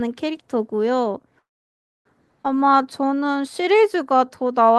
캐릭터고요. 아마 저는 시리즈가 더